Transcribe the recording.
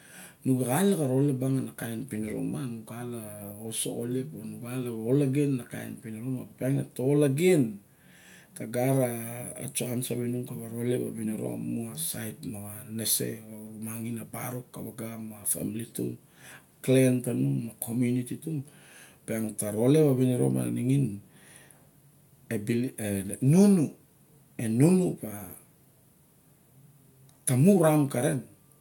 Nu ga xa rolep banga kain piniro ma mi ka la osoxo lep o mi ga xa oloden a kain piniro ma opeang ta atoden na gat achanse sa vining kavarolep a viniro mu a sait moxa nenese moxa omimanger a barok ka vaga ma samting ta dan tanung na communiti tung piang ta rolep a vaniro ma nixin e bilip, e nana nana ba ta muran karen.